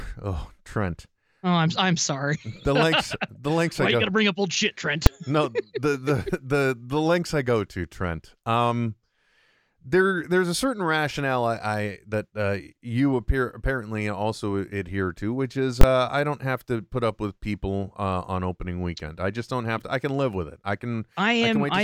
Oh, Trent. Oh, I'm I'm sorry. The lengths the lengths Why I go. You gotta bring up old shit, Trent. no, the the the the lengths I go to, Trent. Um, there there's a certain rationale I, I that uh, you appear apparently also adhere to, which is uh, I don't have to put up with people uh, on opening weekend. I just don't have to. I can live with it. I can. I am. I, I